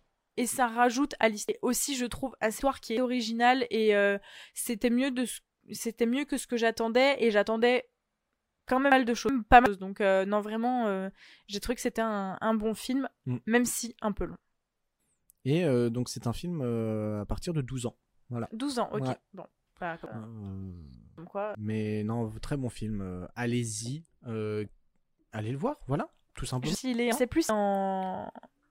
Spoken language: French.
et ça rajoute à l'histoire qui est aussi, je trouve, assez originale et euh, c'était mieux de c'était mieux que ce que j'attendais et j'attendais quand même pas mal de choses. Donc euh, non, vraiment, euh, j'ai trouvé que c'était un, bon film, mm. même si un peu long. Et donc c'est un film à partir de 12 ans. Voilà. 12 ans, ok. Bon, voilà, comme quoi. mais non, très bon film. allez-y. allez le voir, voilà, tout simplement. Je sais plus s'il est en